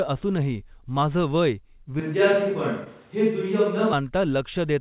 असूनही माझ वय विद्यार्थीपण हे दुय्यम न मानता लक्ष देत